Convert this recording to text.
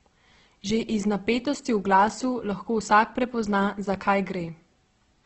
Že iz napetosti v glasu lahko vsak prepozna, za kaj gre.